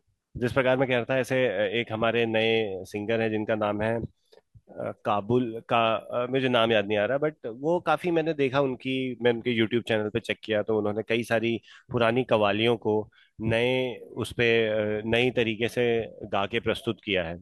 जिस प्रकार मैं कह रहा था ऐसे एक हमारे नए सिंगर हैं जिनका नाम है अ, काबुल का अ, मुझे नाम याद नहीं आ रहा बट वो काफी मैंने देखा उनकी मैं उनके यूट्यूब चैनल पे चेक किया तो उन्होंने कई सारी पुरानी कवालियों को नए उस पे अ, नई तरीके से गा के प्रस्तुत किया है